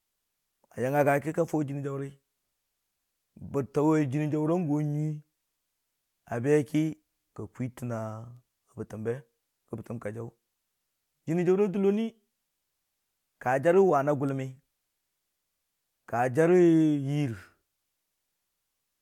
a yangnga ga ki ka fau jɨnni jaʊri, bə tuwe jɨnni jaʊrang gʊ a nyui, abeki. Ka kwitana bə hambe, ki bətam ka jaʊ. Jɨnni jaurra a dəlloni, ka jarə wani a gʊlomi, ka jarə ngir.